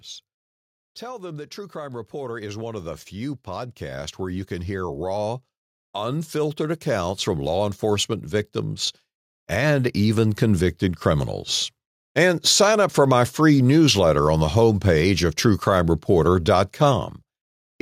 Tell them that True Crime Reporter is one of the few podcasts where you can hear raw, unfiltered accounts from law enforcement victims and even convicted criminals. And sign up for my free newsletter on the homepage of truecrimereporter.com.